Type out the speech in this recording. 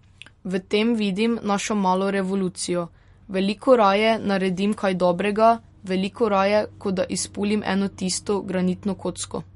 V tem vidim našo malo revolucijo, veliko raje naredim kaj dobrega, veliko raje, kot da izpulim eno tisto granitno kocko ...